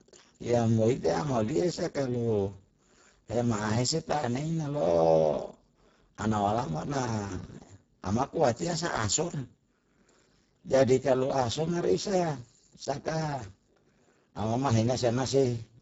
Yam moite maudia sa kalu, hem ma'ahese ta'ane na lo, ana walama na amako atiya sa'a sora. Jadi kalu asona re isa, saka amama henai sana sehe,